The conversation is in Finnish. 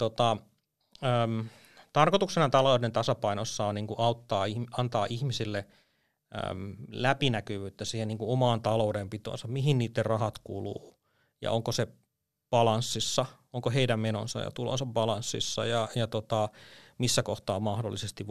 tota, äm, tarkoituksena talouden tasapainossa on niin kuin auttaa, antaa ihmisille äm, läpinäkyvyyttä siihen niin kuin omaan taloudenpitoonsa, mihin niiden rahat kuluu ja onko se balanssissa, onko heidän menonsa ja tulonsa balanssissa ja, ja tota, missä kohtaa mahdollisesti